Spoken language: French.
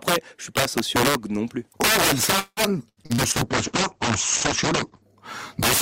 Après, je suis pas sociologue non plus. Orelsan ne se pose pas en sociologue. Dans